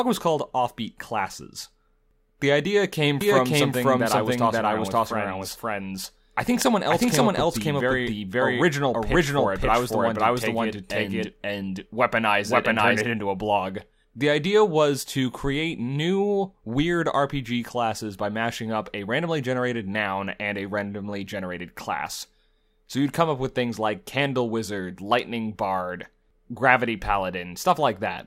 was called Offbeat Classes. The idea came from something that I was tossing around with friends I think someone else came up with the very original pitch for it, but I was the one to take it and weaponize it and turn it into a blog. The idea was to create new weird RPG classes by mashing up a randomly generated noun and a randomly generated class. So you'd come up with things like Candle Wizard, Lightning Bard, Gravity Paladin, stuff like that.